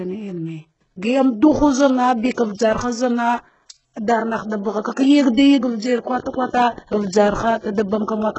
hime giɗama dughu zamand buka usaraha, danah tsa baghaka ka yediyash ujine, kota kota ujarha, nga